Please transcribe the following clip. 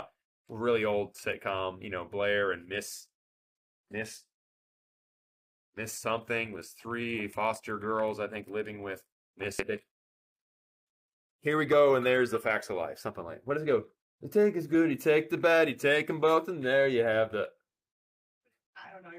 really old sitcom, you know, Blair and Miss Miss Miss something was three foster girls, I think, living with Miss the day. Here we go, and there's the facts of life, something like what does it go? You take is good, you take the bad, you take them both, and there you have the. I don't know.